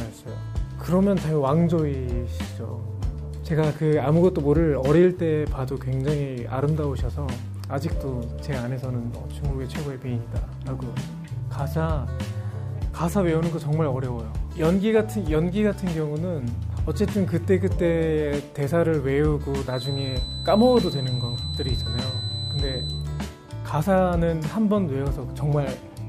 영화였어요. 그러면 당연히 왕조이시죠. 제가 그 아무것도 모를 어릴 때 봐도 굉장히 아름다우셔서 아직도 제 안에서는 어, 중국의 최고의 배인이다라고 가사 가사 외우는 거 정말 어려워요. 연기 같은 연기 같은 경우는 어쨌든 그때 그때 대사를 외우고 나중에 까먹어도 되는 것들이 잖아요 근데 가사는 한 번 외워서 정말